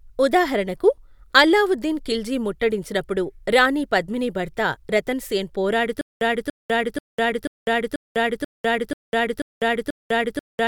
ఉదాహరణకు, అల్లావుద్దీన్ ఖిల్జీ ముట్టడించినప్పుడు రాణి పద్మిని భర్త రతన్ సేన్ పోరాడుతూ